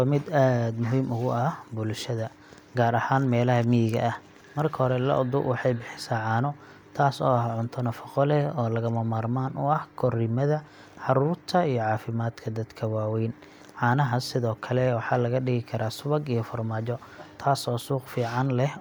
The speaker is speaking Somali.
waa mid aad muhiim ugu ah bulshada, gaar ahaan meelaha miyiga ah. Marka hore, lo’du waxay bixisaa caano, taas oo ah cunto nafaqo leh oo lagama maarmaan u ah korriimada caruurta iyo caafimaadka dadka waaweyn. Caanahaas sidoo kale waxaa laga dhigi karaa subag iyo farmaajo, taas oo suuq fiican leh